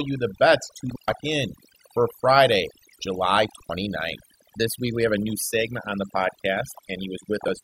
you the bets to lock in for Friday, July 29th. This week we have a new segment on the podcast and he was with us